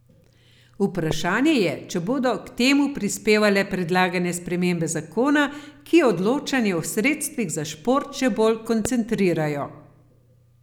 Vprašanje je, če bodo k temu prispevale predlagane spremembe zakona, ki odločanje o sredstvih za šport še bolj koncentrirajo.